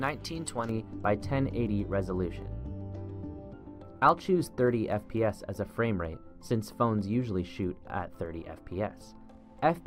1920 by 1080 resolution. I'll choose 30 FPS as a frame rate, since phones usually shoot at 30 FPS.